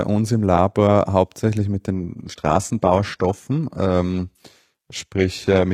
uns im Labor hauptsächlich mit den Straßenbaustoffen. Ähm, sprich äh,